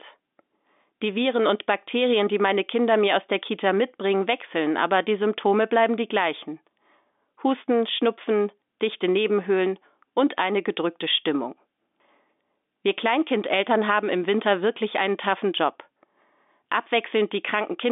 Die Viren und Bakterien, die meine Kinder mir aus der Kita mitbringen, wechseln, aber die Symptome bleiben die gleichen. Husten, Schnupfen, dichte Nebenhöhlen und eine gedrückte Stimmung. Wir Kleinkindeltern haben im Winter wirklich einen taffen Job abwechselnd die kranken